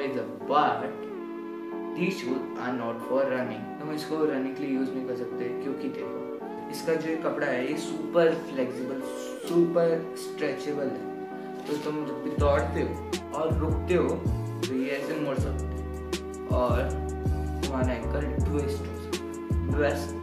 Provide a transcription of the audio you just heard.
always a but These shoes are not for running तुम इसको running के लिए यूज नहीं कर सकते क्योंकि देखो इसका जो कपड़ा है ये सुपर फ्लेक्सिबल सुपर स्ट्रेचेबल है तो तुम जब भी दौड़ते हो और रुकते हो तो ये ऐसे मुड़ सकते हो और तुम्हारा एंकल ट्विस्ट हो सकता बस